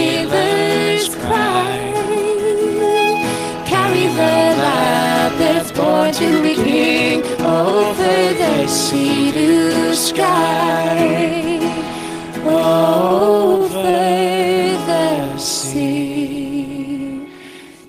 sailor's cry. Carry the light that's born to be king. Over the sea to Skye. Over the sea